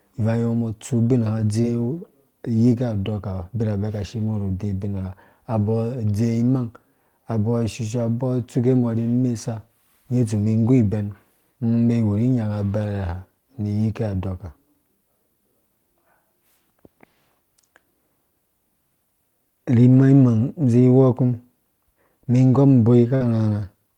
Ivangyɔ umbɔ atsu ubingh adzee, ayihe aɔka birabɛ ka shimbɔ ru udi ubingha, abɔɔ adzee imang, abɔɔ ashisha aboɔ atsuke umbɔ ri imesa ngye itsu umum iga ibɛn inbee iwuri nyaka abɛrɛ ha ni iyike adɔka imang mang zi iwɔkum mi ingɔm uboi karharha